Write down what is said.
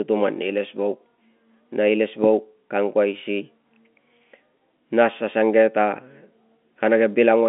tutuman ilesvauk na ilesvauk ka angkuai si nas asange ta kana ke bil aungos